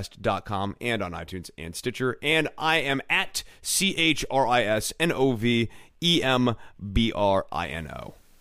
and on iTunes and Stitcher. And I am at C H R I S N O V E M B R I N O.